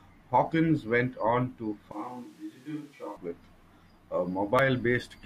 Hawkins went on to found Digital Chocolate, a mobile-based